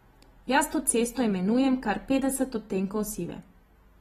Jaz to cesto imenujem kar petdeset odtenkov sive.